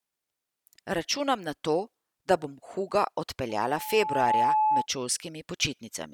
Računam na to, da bom Huga odpeljala februarja, med šolskimi počitnicami.